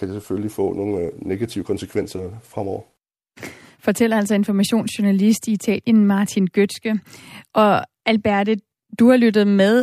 kan det selvfølgelig få nogle øh, negative konsekvenser fremover. Fortæller altså informationsjournalist i Italien Martin Gøtske. Og Alberte, du har lyttet med.